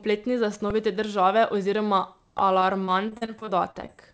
kompletni zasnovi te države oziroma alarmanten podatek.